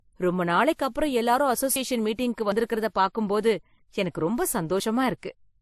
ரொம்ப நாளைக்கு அப்புறம் எல்லாரும் அசோசியேஷன் மீட்டிங்குக்கு வந்திருக்கிறத பாக்கும்போது எனக்கு ரொம்ப சந்தோஷமா இருக்கு